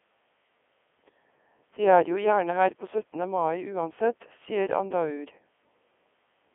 De er jo gjerne her på 17. mai uansett, sier Andaur.